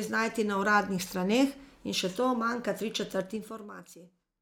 je znajti na uradnih straneh, in še to manjka tri četrt informacij.